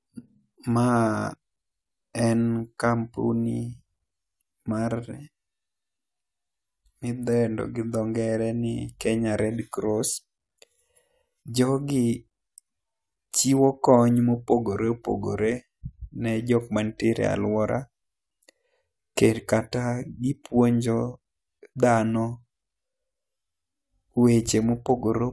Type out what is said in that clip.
Ma en kampuni mar mi idendo gi dho nngere ni Kenya red cross, jo gi chiwo kony ma opogore opogore ne jok ma nitiere aluora nikech kata gi puonjo dhano weche ma opogore